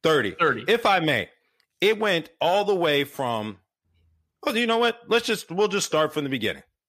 30. 30. If I may, it went all the way from, oh, you know what? Let's just, we'll just start from the beginning